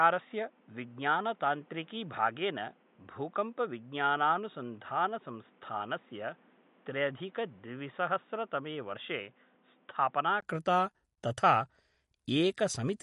विज्ञानतान्त्रिकीभागेन, भूकम्पविज्ञानानुसंधानसंस्थानस्य त्र्यधिकद्विसहस्रतमे वर्षे स्थापना कृता तथा एकसमितिरूपेण